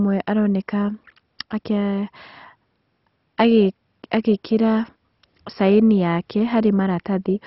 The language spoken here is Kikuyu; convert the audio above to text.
ũmwe aroneka agĩĩkĩra sign yake harĩ maratathi,